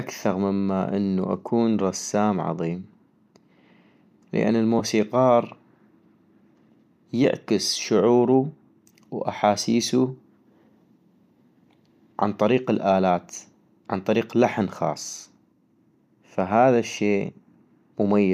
اكثغ مما انو اكون رسام عظيم - لان الموسيقار يعكس شعورو واحاسيسو عن طريق الآلات ، عن طريق لحن خاص ، فهذا الشي مميز